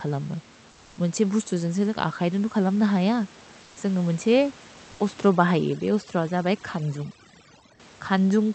कलम्। मुन्छे बुस्तु जन्ग् सेजन्ग् अकै दुन्दु कलम् न हैअ। जन्ग् मुन्छे उस्त्रो ब है बे उस्त्रो अज बै कन्जुन्ग्।